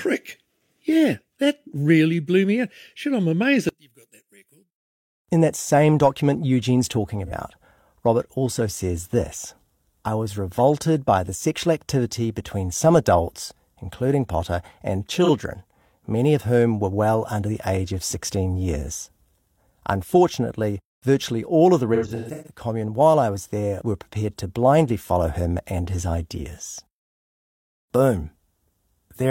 prick. Yeah, that really blew me out. Shit, I'm amazed that you've got that record. In that same document Eugene's talking about, Robert also says this I was revolted by the sexual activity between some adults, including Potter, and children, many of whom were well under the age of 16 years. Unfortunately, virtually all of the residents at the commune while I was there were prepared to blindly follow him and his ideas. Boom. There